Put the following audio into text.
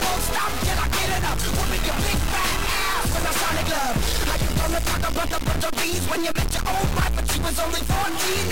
when you met your own wife when she was only 14